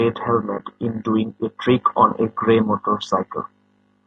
red helmet in doing a trick on a gray motorcycle.